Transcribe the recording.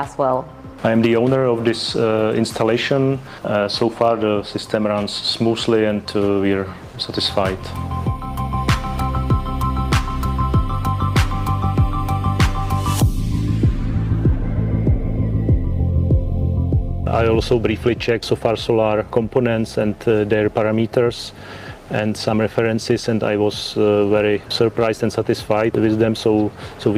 as well. I am the owner of this uh, installation. Uh, so far the system runs smoothly and uh, we are satisfied. I also briefly checked Sofar Solar components and uh, their parameters and some references and I was uh, very surprised and satisfied with them so so we